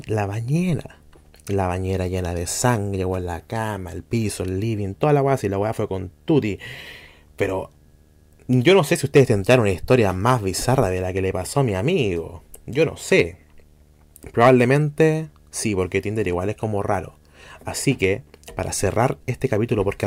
la bañera, la bañera llena de sangre, en la cama, el piso, el living, toda la weá, si la weá fue con tutti. Pero yo no sé si ustedes tendrán una historia más bizarra de la que le pasó a mi amigo. Yo no sé. Probablemente sí, porque Tinder igual es como raro. Así que para cerrar este capítulo, porque